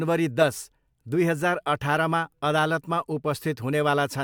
जनवरी दस, दुई हजार अठारमा अदालतमा उपस्थित हुनेवाला छन्।